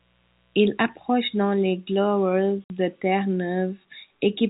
Il approche alors les Growlers de Terre-Neuve, équipe